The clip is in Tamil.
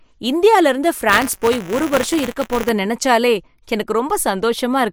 இந்தியாலருந்து ஃபிரான்ஸ் போயி ஒரு வருஷம் இருக்கப்போறதை நினைச்சாலே எனக்கு ரொம்ப சந்தோஷமா